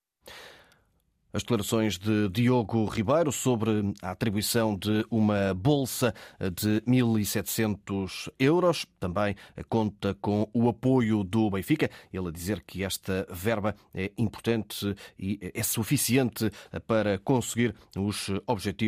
As declarações de Diogo Ribeiro sobre a atribuição de uma bolsa de 1.700 euros. Também conta com o apoio do Benfica. Ele a dizer que esta verba é importante e é suficiente para conseguir os objetivos